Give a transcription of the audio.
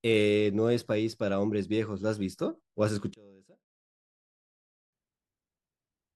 Eh, no es país para hombres viejos. ¿La has visto? ¿O has escuchado de esa?